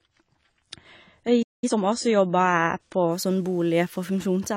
Ja, i sommer så jobba jeg på sånn boliger for funksjonshemmede,